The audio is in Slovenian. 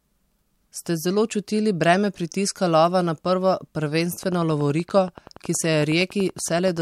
Ste zelo čutili breme pritiska lova na prvo prvenstveno lovoriko, ki se je Rijeki vselej